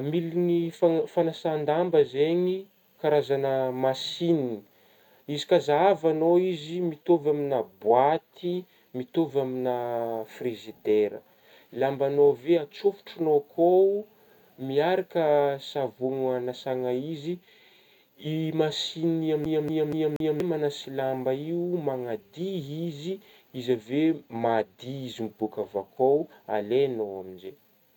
Miligny fa-fanasan-damba zegny karazagna masinigna izy ka zahavagnao mitovy aminah bôaty mitovy aminah frizidera, lambagnao avy eo atsofotrignao akao miaraka savogny anasagna izy i-masinigny amin'zegny manasa lamba io manadiy izy ,izy aveo madiy izy mibôaka avy akeo alaignao amin'izegny.